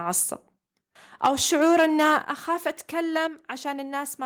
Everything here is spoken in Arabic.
أعصب أو شعور أن أخاف أتكلم عشان الناس ما